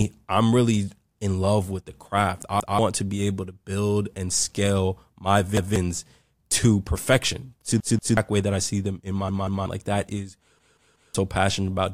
i'm really in love with the craft i want to be able to build and scale my visions to perfection to the exact way that i see them in my mind like that is what i'm so passionate about